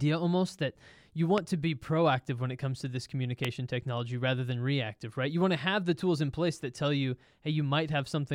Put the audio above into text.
idea almost that you want to be proactive when it comes to this communication technology rather than reactive, right? You want to have the tools in place that tell you, hey, you might have something